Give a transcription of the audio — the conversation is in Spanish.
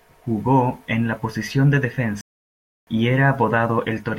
Jugó en la posición de defensa y era apodado "El